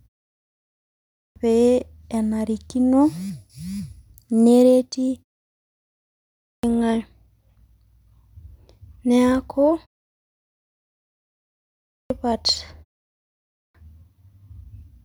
pee enarikino nereti ng'ae neaku enetipat